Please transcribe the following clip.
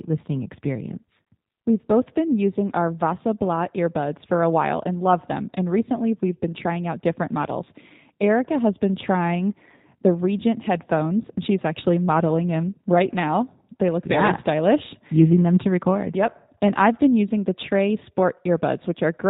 listening experience. We've both been using our Vasa Blå earbuds for a while and love them, and recently we've been trying out different models. Erica has been trying the Regent headphones, and she's actually modeling them right now. They look very yeah. stylish. Using them to record. Yep. And I've been using the Trey Sport earbuds, which are great